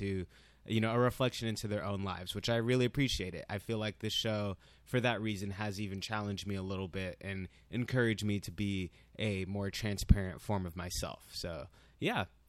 you know a reflection into their own lives which i really appreciate it i feel like this show for that reason has even challenged me a little bit and encouraged me to be a more transparent form of myself so yeah